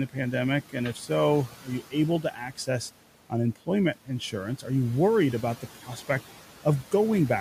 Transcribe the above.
the pandemic? And if so, are you able to access unemployment insurance? Are you worried about the prospect of going back